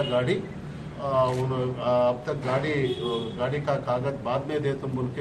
गाड़ी आ, उन अब तक गाड़ी गाड़ी का कागज़ बाद में दे तो बोल के